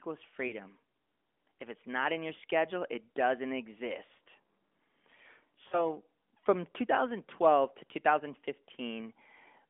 equals freedom. If it's not in your schedule, it doesn't exist. So, from 2012 to 2015,